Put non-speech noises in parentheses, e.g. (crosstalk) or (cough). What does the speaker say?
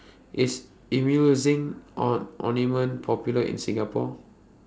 IS Emulsying (unintelligible) Ointment Popular in Singapore